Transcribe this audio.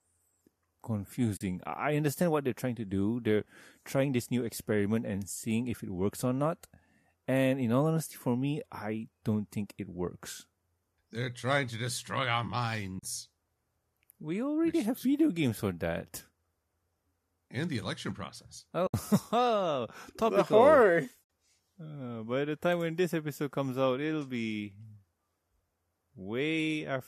confusing. I understand what they're trying to do. They're trying this new experiment and seeing if it works or not. And in all honesty, for me, I don't think it works. They're trying to destroy our minds. We already Which have video games for that. And the election process. Oh, topical. The horror. Uh, by the time when this episode comes out, it'll be way after